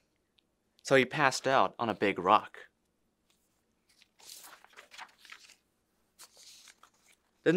so he passed out on a big rock. The